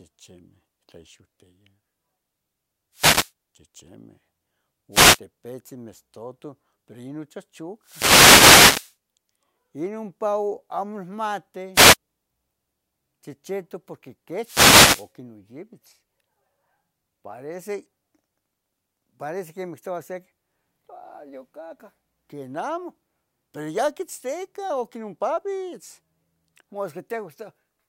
chichimeh tlaixoutiyah, chichimeh o tepitzin mestutu pero nochi chocah y nompa oma inmati chichihtoc porque quetah o que non yivitz, parece, parece quemeh ictouah sec, toua hay yoccacaa quenamo pero ya quizticah aquin ompavitz, mostlatica ictoua